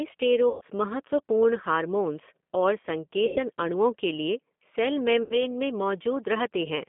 Sterols महत्वपूर्ण hormones और संकेतन अणुओं के लिए सेल मैम्ब्रेन में मौजूद रहते हैं।